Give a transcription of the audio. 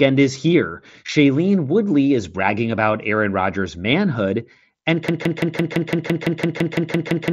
is here. Shailene Woodley is bragging about Aaron Rodgers' manhood. And